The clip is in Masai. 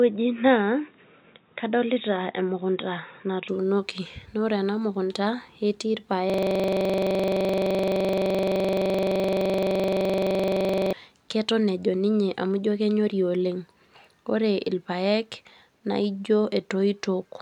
naa kadolita emukunta naatuunoki naa ore ena mukunta, ketii irpaek keton ejon ninye amu kenyori oleng naa ore irpaek etoyio eta ijo